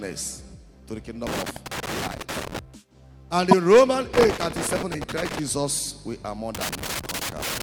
darkness to the kingdom of light. And in Romans 8 37, in Christ Jesus, we are more than conquerors.